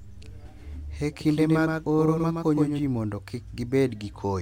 E kinde mag oro ma konyo ji mondo kik gibed gi koyo